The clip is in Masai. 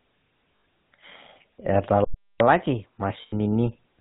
Etalaki mashinini.